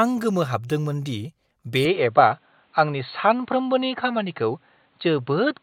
आं गोमोहाबदोंमोन दि बे एपआ आंनि सानफ्रोम्बोनि खामानिखौ जोबोद